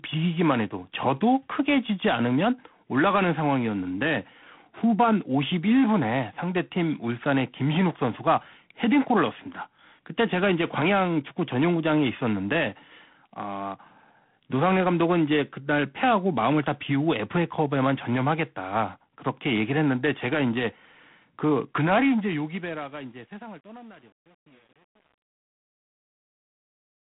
비기기만 해도 저도 크게 지지 않으면 올라가는 상황이었는데 후반 51분에 상대팀 울산의 김신욱 선수가 헤딩골을 넣었습니다. 그때 제가 이제 광양 축구 전용구장에 있었는데 아 노상래 감독은 이제 그날 패하고 마음을 다 비우고 FA컵에만 전념하겠다 그렇게 얘기를 했는데 제가 이제 그 그날이 이제 요기베라가 이제 세상을 떠난 날이었죠. 그 네. 얘기를 해주면서 아직 안 끝났습니다 하는